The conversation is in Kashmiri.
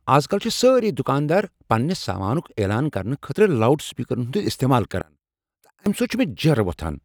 از کل چھ سٲری دکاندار پننہ سامانک اعلان کرنہٕ خٲطرٕ لاوڈ سپیکرن ہند استعمال کران تہٕ آمہ سۭتۍ چھُ مےٚ جیرٕ یوان۔